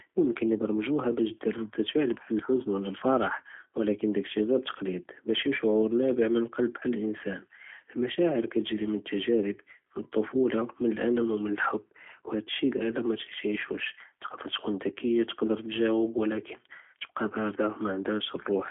מוכנ יברמגוהא באש דיר רדת אפעל בחאל אלחזנ ואלפרח ולקין הדשי ג׳יר תקליד, משי שעור נאבע מן אללב בחאל אלאנסן, אלמשاعر כתג'י מן אלתגארב מן אלטפולה מן אלאלם מן אלחב, ואלדשי אלאתי מתעישוש, תגדר tkun דכיה תגדר תגאוב ולקין תבקה בארדה מענדהא ש الروح.